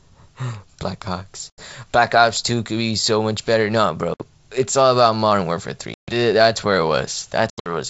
Black Ops Black Ops 2 could be so much better. No, bro. It's all about Modern Warfare 3. That's where it was. That's where it was